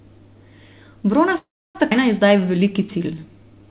Bronasta kolajna je zdaj veliki cilj.